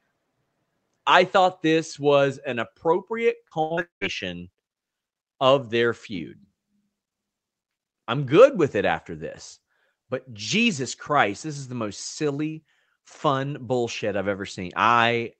I thought this was an appropriate culmination of their feud. I'm good with it after this, but Jesus Christ, this is the most silly, fun bullshit I've ever seen. I